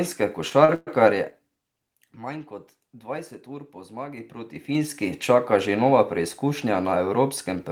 košarkarje manj kot dvajset ur po zmagi proti Finski čaka že nova preizkušnja na evropskem